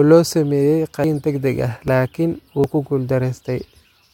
loo sameeyey qalliin degdeg ah laakiin wuu ku guuldareystay.